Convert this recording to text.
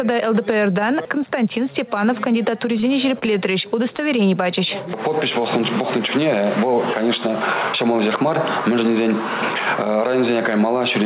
ЛДПР лдпрдан константин степанов кандидатуризене жерплетриш удостоверение бачыч подпись бохтынчуне э, бұл конечно шамал жахмар мынженезен э, районзене каймала